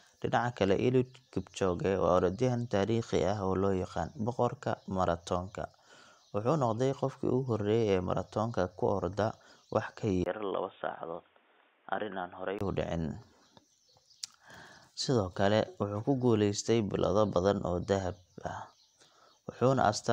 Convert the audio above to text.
Dhinaca kale, Eliud Kipchoge waa orodyahan taariikhi ah oo loo yaqaanno Boqorka Maratoonka. Wuxuu noqday qofkii ugu horreeyay ee maratoonka ku orda wax ka yar lawa saacadood arrin aan horay u dhicin. Sidoo kale, wuxuu ku guuleystay bilado badan oo dahab ah, wuxuuna astaan